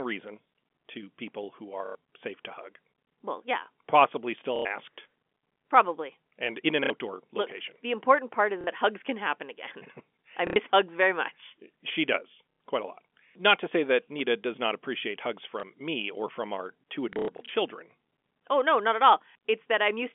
reason to people who are safe to hug. Well, yeah possibly still masked Probably. and in an outdoor Look, location. the important part is that hugs can happen again. I miss hugs very much. She does quite a lot. Not to say that Nita does not appreciate hugs from me or from our two adorable children. Oh, no, not at all. It's that I'm used